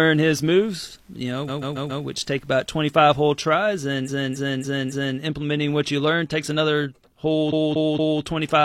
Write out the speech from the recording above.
learn his moves, you know, which take about 25 whole tries, and implementing what you learn takes another whole 25